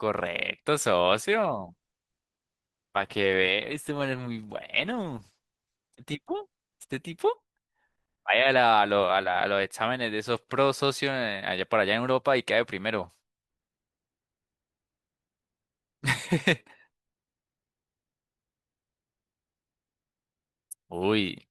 correcto, socio. Para que ve, este man es muy bueno. ¿Este tipo? ¿Este tipo? Vaya a, la- a lo- a la- a los exámenes de esos pro socios eh, allá por allá en Europa y cae primero. Uy,